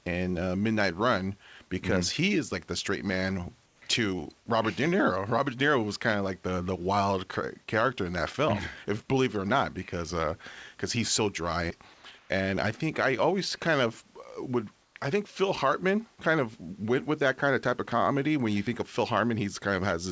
in uh, Midnight Run because mm-hmm. he is like the straight man to Robert De Niro. Robert De Niro was kind of like the the wild character in that film, if believe it or not, because because uh, he's so dry. And I think I always kind of uh, would. I think Phil Hartman kind of went with that kind of type of comedy. When you think of Phil Hartman, he's kind of has the